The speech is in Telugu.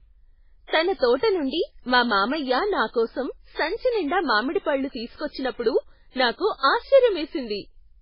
తన తోట నుండి మా మామయ్య నాకోసం సంచి నిండా మామిడి పళ్ళు తీసుకువచ్చినప్పుడు నాకు ఆశ్చర్యమేసింది.